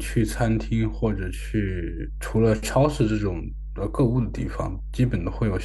去餐厅或者去除了超市这种呃购物的地方，基本都会有